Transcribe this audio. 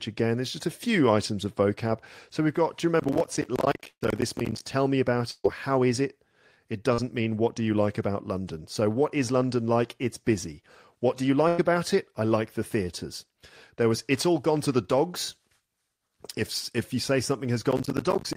again. There's just a few items of vocab. So we've got, do you remember what's it like? So this means tell me about it or how is it? It doesn't mean what do you like about London. So what is London like? It's busy. What do you like about it? I like the theatres. There was it's all gone to the dogs. If, if you say something has gone to the dogs, it